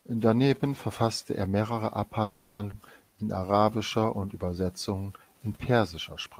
Daneben verfasste er mehrere Abhandlungen in arabischer und Übersetzungen in persischer